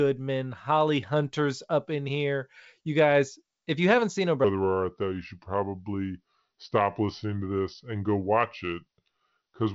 Goodman, Holly Hunter's up in here. You guys, if you haven't seen *O oh Brother Where Art Thou, you should probably stop listening to this and go watch it because